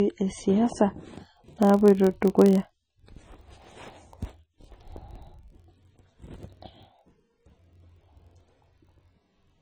esiasa naapoto dukuya,